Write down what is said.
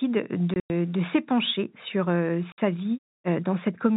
de, s'épancher sur euh, sa vie euh, dans cette